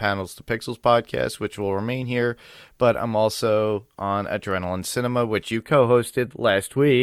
Panels to Pixels podcast, which will remain here but I'm also on Adrenaline Cinema, which you co hosted last week,